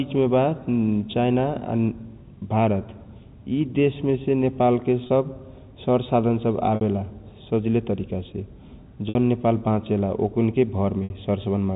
वीचने वा नेपाल बीचमा चाइना या इन्डिया भारत यी देश से सरसमान सब अविला सजिल तरीकासे जौन नेपाल वाचेला ओकिनी भरमे सामान